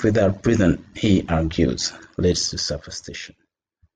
without reason, he argues, leads to superstition.